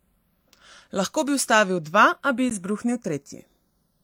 Lahko bi ustavil dva, a bi izbruhnil tretji.